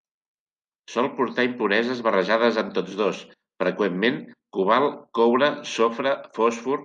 Sol portar impureses barrejades amb tots dos, freqüentment: cobalt, coure, sofre, fòsfor